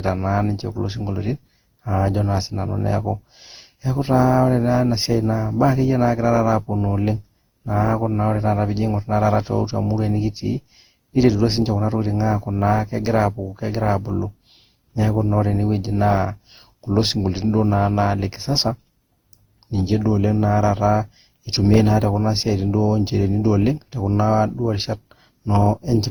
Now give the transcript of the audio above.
naa ninche kulo sinkolioitin aajo naa sinanu neaku, neaku taa ore taa enasiai naa imbaa akeyie naagira tata apuonu oleng'. Neaku naa ore tata piijo ing'orr naa taata tatua muruai nikitii niterutua siinche kuna tokitin aaku naa kegira apuku kegira abulu. Neaku naa ore enewueji naa kulo sinkolioitin duo naa naa le kisasa ninche duo oleng' naa tataa eitumiai naa tekuna siatin duo onchereeni duo oleng' te kuna duo rishat noo enchipai